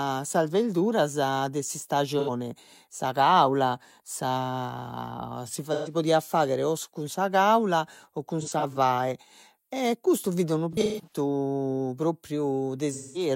sas birduras de s'istajone sa caula, sa si faghi podiat fagher o cun sa caula o cun sa fae e custu fit unu piattu propriu de s'ierru